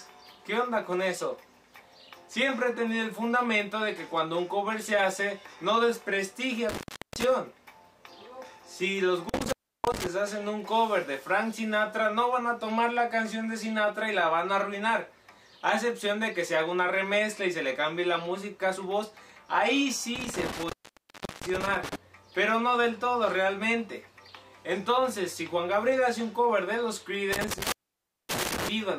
¿Qué onda con eso? Siempre he tenido el fundamento de que cuando un cover se hace, no desprestigia canción. Si los hacen un cover de Frank Sinatra, no van a tomar la canción de Sinatra y la van a arruinar. A excepción de que se haga una remezcla y se le cambie la música a su voz, ahí sí Pero no del todo realmente. Entonces, si Juan Gabriel hace un cover de los Creedence, sentido